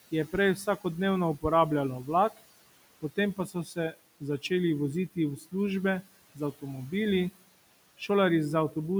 je prej vsakodnevno uporabljalo vlak, potem pa so se začeli voziti v službe z avtomobili, šolarji z avtobusi